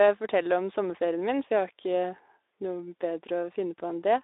fortelle om sommerferien min, for jeg har ikke noe bedre å finne på enn det.